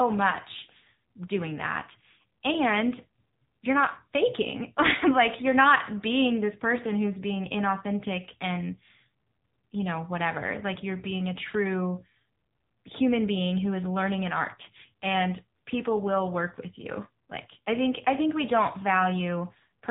much doing that. And you're not faking. like you're not being this person who's being inauthentic and you know, whatever. Like you're being a true human being who is learning an art and people will work with you. Like I think I think we don't value